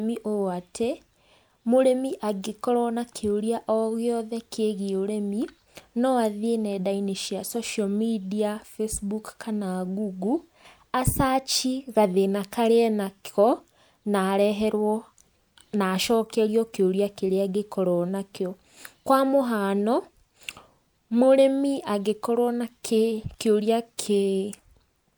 ũũ atĩ, mũrĩmi angĩkorwo na kĩũria o gĩothe kĩgiĩ ũrĩmi, no athiĩ nenda-inĩ cia social media, Facebook kana Google a search gathĩna karĩa e nako, na areherwo na acokerio kĩũria kĩrĩa angĩkorwo nakĩo. Kwa mũhano, mũrĩmi angĩkorwo na kĩ kĩũria kĩ